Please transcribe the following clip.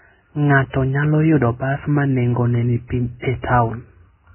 Ng'ato nyalo yudo bas ma nengone ni piny e taon.